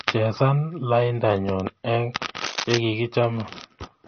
Chesan laindanyu eng chegigichame